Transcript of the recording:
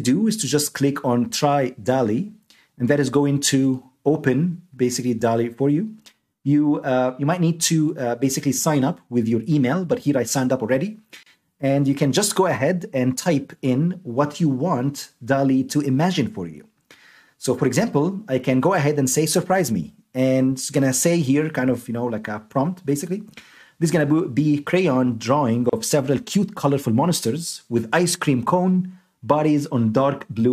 do is to just click on try DALL-E, and that is going to open basically DALL-E for you you, uh, you might need to uh, basically sign up with your email, but here I signed up already. And you can just go ahead and type in what you want DALL-E to imagine for you. So for example, I can go ahead and say, surprise me. And it's gonna say here kind of, you know, like a prompt basically. This is gonna be crayon drawing of several cute colorful monsters with ice cream cone bodies on dark blue